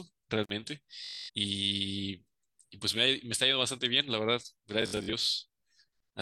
realmente y, y pues me, ha- me está yendo bastante bien, la verdad. Gracias a Dios. ¿A